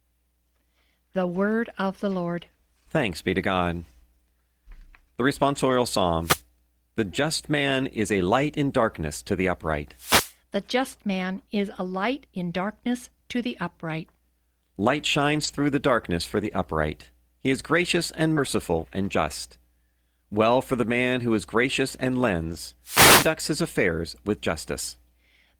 The Word of the Lord. Thanks be to God. The Responsorial Psalm the just man is a light in darkness to the upright. The just man is a light in darkness to the upright. Light shines through the darkness for the upright. He is gracious and merciful and just. Well for the man who is gracious and lends, who conducts his affairs with justice.